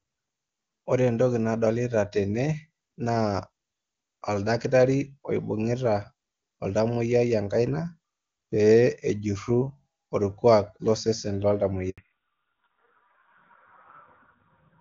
Ore entoki nadolita tene naa oldakitarii loibung'uta oldamoyiai enkaina pee ejuro orlkwak losesen loldamoyiai